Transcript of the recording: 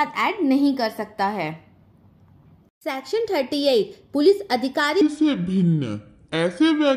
साथ ऐड नहीं कर सकता है सेक्शन 38 पुलिस अधिकारी से भिन्न ऐसे